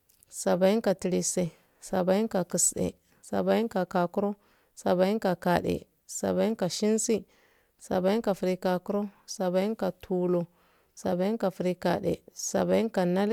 sabain kalise sabain kakisde sabain kagakurokagade sabain kashens sabain kagrigokuro sabain ka sabain tulur sabain ka sabain girgade sabain ka